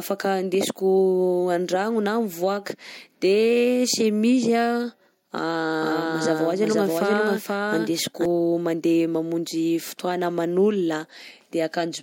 afaka andesiko andragno na mivoaka, de chemise a mazava ho azy alongany fa andesiko mandeha mamonjy fotoana aman'olo, de akanjo